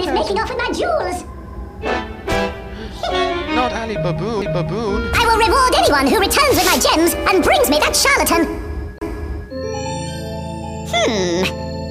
Baboon. I will reward anyone who returns with my gems and brings me that charlatan. Hmm.